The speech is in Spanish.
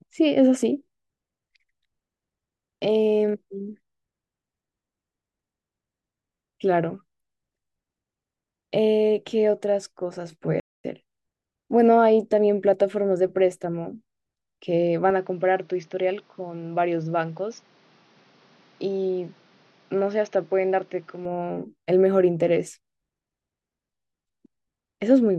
sí, es así. Em, claro. Eh, ¿qué otras cosas puede hacer? Bueno, hay también plataformas de préstamo que van a comparar tu historial con varios bancos y no sé, hasta pueden darte como el mejor interés. Eso es muy